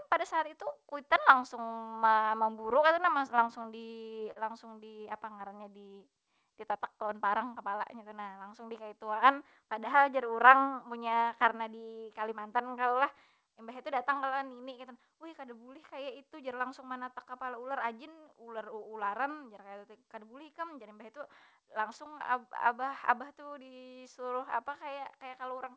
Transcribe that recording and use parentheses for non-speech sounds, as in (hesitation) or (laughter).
pada saat itu, kuitan langsung (hesitation) mamburu kaytu nah. (hesitation) langsung di- langsung di apa ngarannya? Ditatak lawan parang kapalanya tu nah. Langsung dikaytu akan. Padahal jar urang, munnya karna di kalimantan kalo lah. Imbah itu datang kalo nini kaytu nah. Wuih kada bulih kaya itu, jar. Langsung manatak kapala ular. Ajin ular- uularan jar kaytu tuh. Kada bulih ikam jar nya. Mbah itu langsung abah- abah tu disuruh apa kaya kalau urang